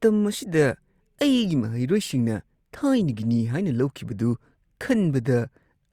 ꯑꯁꯤꯗ, ꯑꯩꯒꯤ ꯃꯍꯩꯔꯣꯏꯁꯤꯡꯅ ꯊꯥꯏꯅꯒꯤꯅꯤ ꯍꯥꯏꯅ ꯂꯧꯈꯤꯕꯗꯨ ꯈꯟꯕꯗ